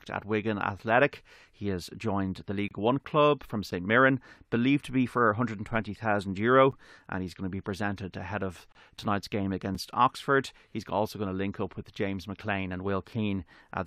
at Wigan Athletic. He has joined the League One club from St Mirren, believed to be for 120,000 euro, and he's going to be presented ahead of tonight's game against Oxford. He's also going to link up with James McLean and Will Keane at